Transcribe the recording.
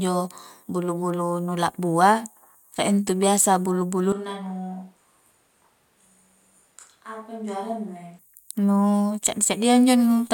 injo bulu-bulu nu lakbua rie intu biasa bulu-bulunna nu nu apanjo arennae nu caddi-caddia injo nu